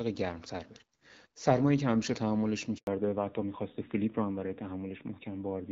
گرمتر بره سرمایی که همیشه تحملش میکرده و حتی میخواسته فیلیپ رو هم برای تحملش محکم بار